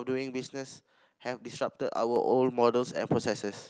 doing business have disrupted our old models and processes